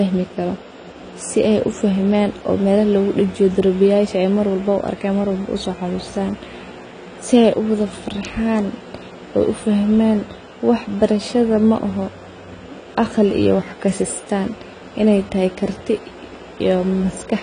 si ay uwada farxan u wada fahman waxbarasha maaho aqli iyo wax kasitan in ay tahay karti iyo maskax